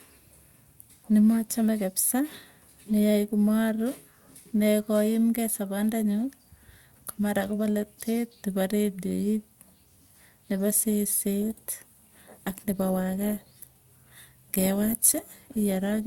nemachame kapsa neyae komaru, neyae koimkei sapondo nyuu ko mara ko polatet nepo radiot, nepo seset, ak nepo wakat ngewachi iarakeni